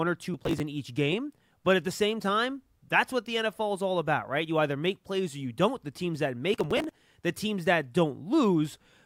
or two plays in each game. But at the same time, that's what the NFL is all about, right? You either make plays or you don't. The teams that make them win, the teams that don't lose.